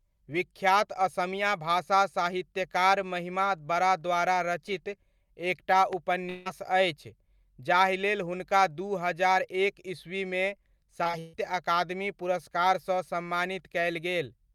विख्यात असमिया भाषा साहित्यकार महिमा बरा द्वारा रचित एकटा उपन्यास अछि जाहि लेल हुनका दू हजार एक ईस्वीमे साहित्य अकादमी पुरस्कार सँ सम्मानित कयल गेल।